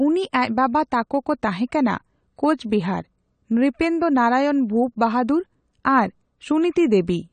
ᱩᱱᱤ ᱟᱡ ᱵᱟᱵᱟ ᱛᱟᱠᱳ ᱠᱚ ᱛᱟᱦᱮᱸ ᱠᱟᱱᱟ ᱠᱳᱪᱵᱤᱦᱟᱨ ᱱᱨᱤᱯᱮᱱᱫᱨᱚ ᱱᱟᱨᱟᱭᱚᱱ ᱵᱷᱩᱯ ᱵᱟᱦᱟᱫᱩᱨ ᱟᱨ ᱥᱩᱱᱤᱛᱤ ᱫᱮᱵᱤ ᱾